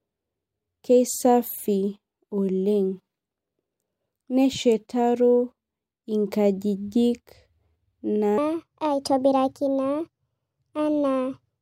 keshafi oleng neshetaro nkajijik aitobiraki naa ana